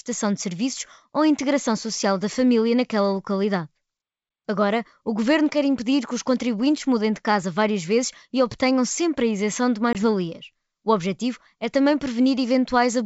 prestação de serviços ou integração social da família naquela localidade. Agora, o governo quer impedir que os contribuintes mudem de casa várias vezes e obtenham sempre a isenção de mais-valias. O objetivo é também prevenir eventuais